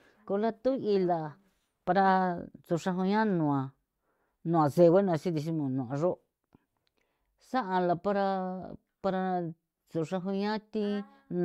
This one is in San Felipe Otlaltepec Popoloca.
Kula thuila para xru xra jua'ian nua nuase gueno asi decimos nu arro sa'a la para para ruxra jua'ian thi